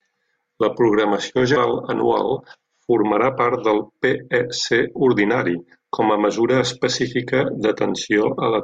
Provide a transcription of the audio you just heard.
La programació general anual formarà part del PEC ordinari, com a mesura específica d'atenció a la